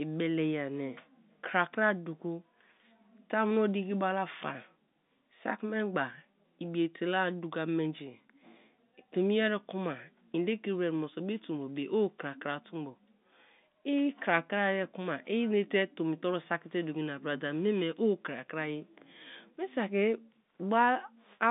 be leye ani kra kra duko tamuno diki balafa saki memgbe ibietela duka menji tomi ere kuma i lekri wer men so be tombo me o kra kra tombo l krakra ere kuma i nete tomi toru saki te duko ina priba that mei me o kra kra ye mi saki ba